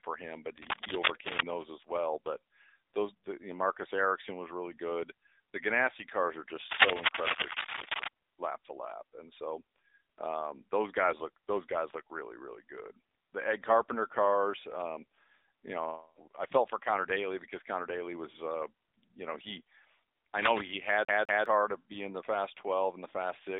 for him, but he, he overcame those as well. But those the, you know, Marcus Ericsson was really good. The Ganassi cars are just so incredibly consistent lap to lap, and so um, those guys look those guys look really really good. The Ed Carpenter cars, um, you know, I felt for Conor Daly because Conor Daly was, uh, you know, he I know he had car to be in the fast 12 and the fast six.